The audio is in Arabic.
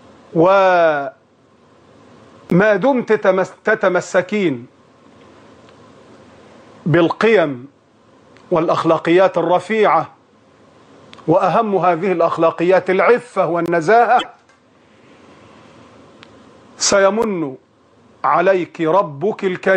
وما دمت تتمسكين بالقيم والأخلاقيات الرفيعة وأهم هذه الأخلاقيات العفة والنزاهة سيمن عليك ربك